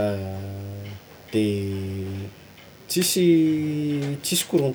de tsisy tsisy korontana,